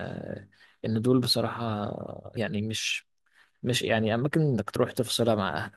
آه، ان دول بصراحه يعني مش مش يعني اماكن انك تروح تفصلها مع اهلك